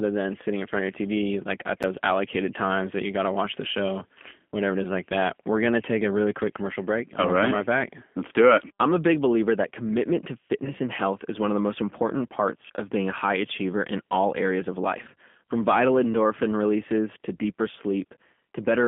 than sitting in front of your TV like at those allocated times that you got to watch the show, whatever it is like that. We're going to take a really quick commercial break and All we'll right. come right back. Let's do it. I'm a big believer that commitment to fitness and health is one of the most important parts of being a high achiever in all areas of life. From vital endorphin releases to deeper sleep, to better